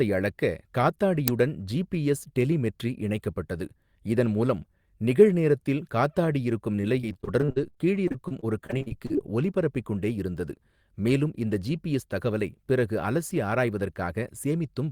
அளக்க காத்தாடியுடன் GPS telemetry இணைக்கப்பட்டது, இதன் மூலம் நிகழ்நேரத்தில் காத்தாடி இருக்கும் நிலையை தொடர்ந்து கீழிருக்கும் ஒரு கணினிக்கு ஒலிபரப்பிக்கொண்டே இருந்தது மேலும் இந்த ஜிபிஎஸ் தகவலை பிறகு அலசி ஆராய்வதற்காக சேமித்தும்